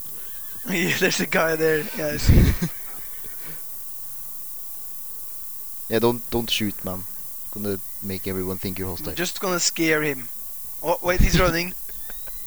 yeah, there's a guy there. Yeah, I see. yeah, don't don't shoot, man. Gonna make everyone think you're hostile. I'm just gonna scare him. Oh wait, he's running.